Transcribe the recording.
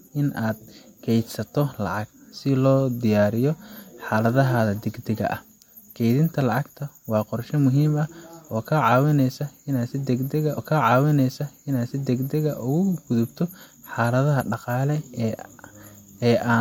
in aad kaydsato lacag si loo diyaariyo xaaladaha degdegga ah. Kaydinta lacagta waa qorshe muhiim ah oo kaa caawinaya inaad si deggan uga gudubto xaaladaha dhaqaale ee aan